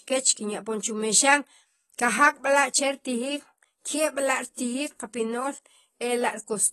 chikyech kinya' chu' mexan kajak b'la' che ritijik ke' b'la' ritijik qapinol ela' rech